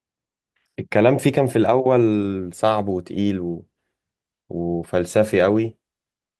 الكلام فيه كان في الاول صعب وتقيل و... وفلسفي قوي